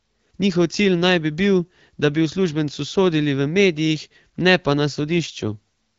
Njihov cilj naj bi bil, da bi uslužbencu sodili v medijih, ne pa na sodišču.